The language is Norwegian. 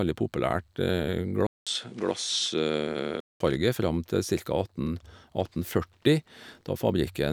populært glass glassfarge fram til cirka atten atten førti, da fabrikken